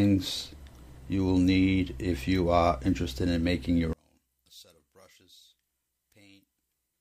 things you will need if you are interested in making your own. A set of brushes, paint,